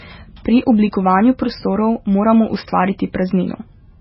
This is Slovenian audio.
Pri oblikovanju prostorov moramo ustvariti praznino.